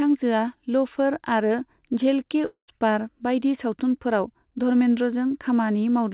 बिथांजोआ 'लोफर आरो झेल के पार' बायदि सावथुनफोराव धर्मेंद्रजों खामानि मावदों